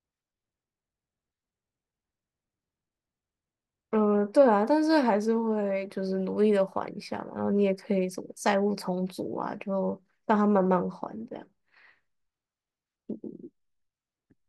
嗯，呃对啊，但是还是会就是努力的还一下嘛。然后你也可以什么债务重组啊，就让他慢慢还这样。